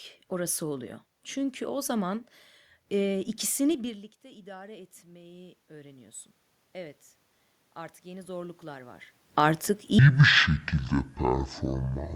orası oluyor. Çünkü o zaman e, ikisini birlikte idare etmeyi öğreniyorsun. Evet artık yeni zorluklar var. Artık iyi bir şekilde performans